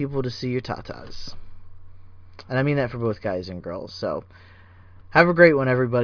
people to see your tatas? And I mean that for both guys and girls. So have a great one, everybody.